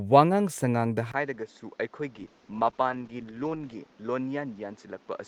ꯋꯥꯉꯥꯡ ꯁꯉꯥꯡꯗ ꯍꯥꯏꯔꯒꯁꯨ ꯑꯩꯈꯣꯏꯒꯤ ꯃꯄꯥꯟꯒꯤ ꯂꯣꯟꯒꯤ ꯂꯣꯟꯌꯥꯟ ꯌꯥꯟꯁꯤꯜꯂꯛꯄ ꯑꯁꯤꯅꯤ꯫